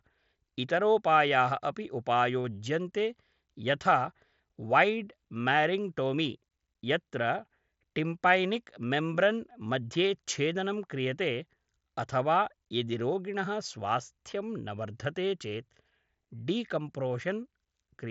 इतरोपाया अपि उपायोज्यन्ते यथा वैड् मैरिङ्गोटोमि यत्र टिम्पैनिक् मेम्ब्रेन् मध्ये छेदनं क्रियते अथवा यदि रोगिणः स्वास्थ्यं न वर्धते चेत् डिकोम्प्रेशन्